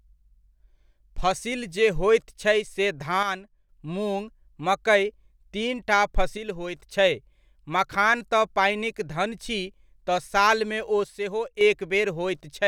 फसिल जे होयत छै से धान, मुङ, मकै तीनटा फसिल होइत छै। मखान तऽ पानिक धन छी तऽ सालमे ओ सेहो एकबेर होइत छै।